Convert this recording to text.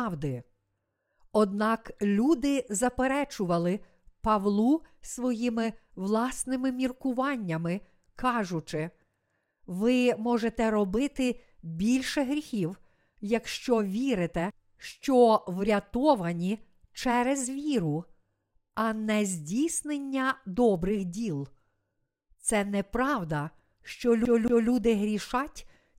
неправди. Однак люди заперечували Павлу своїми власними міркуваннями, кажучи, ви можете робити більше гріхів, якщо вірите, що врятовані через віру, а не здійснення добрих діл. Це неправда, що люди грішать